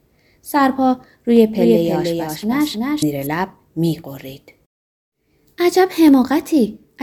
سرپا روی پله آشپزخونش زیر لب می عجب حماقتی